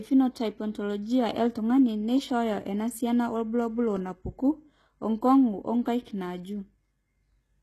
ephenotype ontology etung'ani neishooyo enasiana oorbulabul onaapuku oonkung' oonkaik naaju.